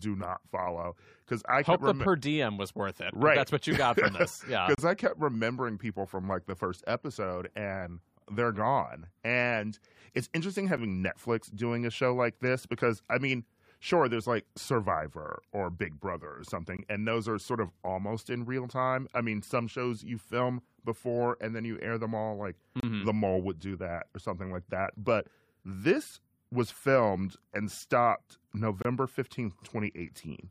do not follow because I hope rem- the per diem was worth it. Right, that's what you got from this. Yeah, because I kept remembering people from like the first episode, and they're gone. And it's interesting having Netflix doing a show like this because I mean, sure, there's like Survivor or Big Brother or something, and those are sort of almost in real time. I mean, some shows you film before and then you air them all, like mm-hmm. The Mole would do that or something like that. But this was filmed and stopped November 15th, 2018.